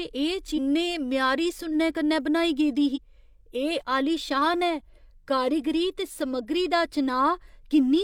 एह् इन्ने म्यारी सुन्ने कन्नै बनाई गेदी एह् आलीशान ऐ, कारीगरी ते समग्गरी दा चनांऽ किन्नी